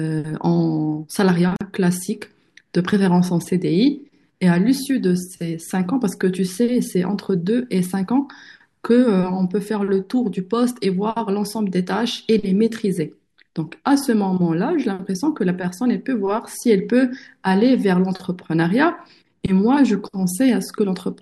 en salariat classique, de préférence en CDI. Et à l'issue de ces 5 ans, parce que tu sais, c'est entre 2 et 5 ans, que, euh, on peut faire le tour du poste et voir l'ensemble des tâches et les maîtriser. Donc, à ce moment-là, j'ai l'impression que la personne, elle peut voir si elle peut aller vers l'entrepreneuriat. Et moi, je conseille à ce que